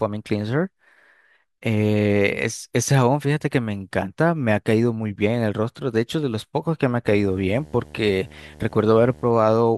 Foaming Cleanser. Eh, es, ese jabón, fíjate que me encanta, me ha caído muy bien en el rostro, de hecho de los pocos que me ha caído bien, porque recuerdo haber probado